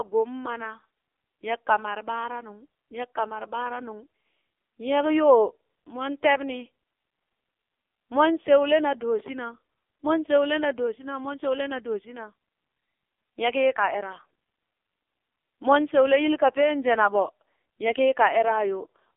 gom mana, nyek ka mare ɓaaranung, nyek ka mare ɓaaranung nyek yoo mon tebni, mon sheulena dooshina, mon sheulena dooshina mon sheulena dooshina, nyekii ka era mon sheule yili kapep jena ɓo, nyekii ka era yo